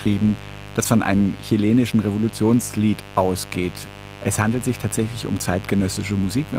geschrieben, das von einem chilenischen Revolutionslied ausgeht. Es handelt sich tatsächlich um zeitgenössische Musik, wenn